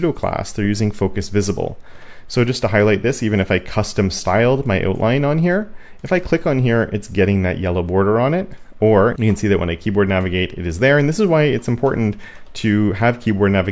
class, they're using focus visible. So just to highlight this, even if I custom styled my outline on here, if I click on here, it's getting that yellow border on it or you can see that when I keyboard navigate, it is there. And this is why it's important to have keyboard